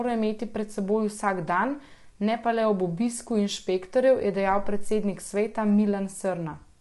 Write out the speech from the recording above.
mora imeti pred seboj vsak dan, ne pa le ob obisku inšpektorjev, je dejal predsednik sveta Milan Srna.